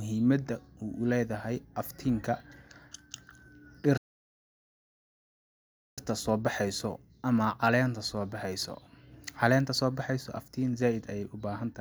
muhimada uu u leedahay aftiinka dhirta soo baxeyso ama caleenta soo baxeyso ,caleenta soo baxeyso aftiin zaaaid ayeey u baahan